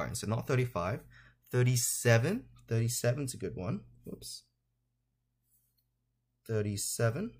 going. So not 35, 37. 37 is a good one. Whoops. 37.